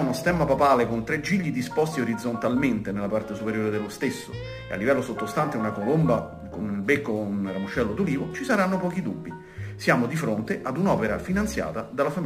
uno stemma papale con tre gigli disposti orizzontalmente nella parte superiore dello stesso e a livello sottostante una colomba con un becco o un ramoscello d'olivo, ci saranno pochi dubbi. Siamo di fronte ad un'opera finanziata dalla